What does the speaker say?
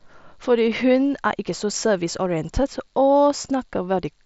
Fordi hun er ikke så serviceorientert og snakker veldig